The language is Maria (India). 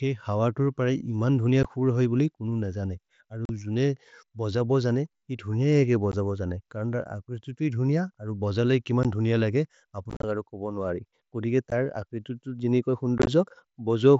खेत् हव तु परि इमन् धुनिअ खुर्त् होइ बोले, कुनु न जाने। अरो जुने बोज बोजाने, हि धुनिअ हे के बोज बोजाने। कन्द अक्रितुति धुनिअ, अरो बोज ले केमन् धुनिअ लगे, अपुनगर को बोनो अरि। कुरिगे तरे अक्रितुति जिनि कोइ हुन्दर्ज, बोज